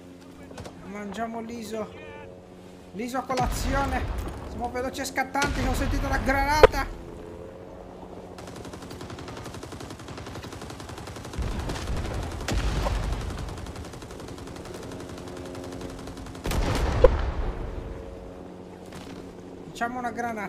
Mangiamo liso! Liso a colazione! Siamo veloci e scattanti, non ho sentito la granata! Facciamo una granata.